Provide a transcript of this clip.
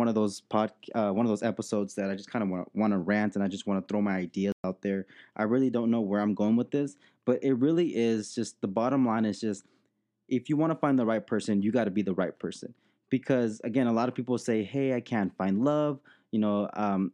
one of those pod, uh, one of those episodes that I just kind of want to rant and I just want to throw my ideas out there. I really don't know where I'm going with this, but it really is just the bottom line is just if you want to find the right person, you got to be the right person because again, a lot of people say, "Hey, I can't find love." You know, um,